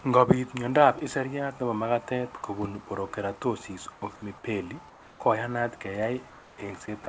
Ngobit miondop iseriat nebo magatet kobun porokeratosis of mibelli koyanat keyai eng'setab